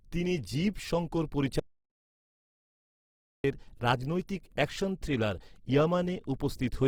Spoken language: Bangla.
তিনি জীব শঙ্কর পরিচালিত সালের রাজনৈতিক অ্যাকশন থ্রিলার ইয়ামানে উপস্থিত